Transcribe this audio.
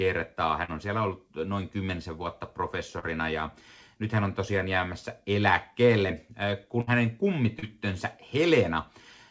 kertaa. Hän on siellä ollut noin kymmenisen vuotta professorina ja nyt hän on tosiaan jäämässä eläkkeelle, kun hänen kummityttönsä Helena